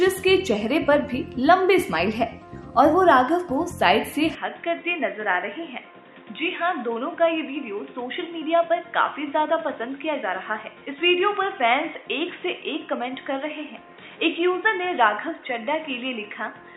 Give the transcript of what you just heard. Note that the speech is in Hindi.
के चेहरे पर भी लंबी स्माइल है और वो राघव को साइड से हक करते नजर आ रही हैं जी हाँ दोनों का ये वीडियो सोशल मीडिया पर काफी ज्यादा पसंद किया जा रहा है इस वीडियो पर फैंस एक से एक कमेंट कर रहे हैं एक यूजर ने राघव चड्डा के लिए लिखा